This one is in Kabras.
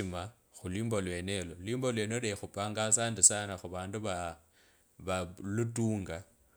khulwimbo iwenolo olwimbo lwenolo ekhupanga asanti sana khuvandu vaa aah lutunga.